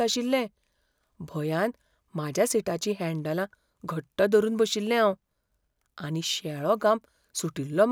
आशिल्लें, भंयान म्हाज्या सिटाचीं हँडलां घट्ट धरून बशिल्लें हांव, आनी शेळो घाम सुटिल्लो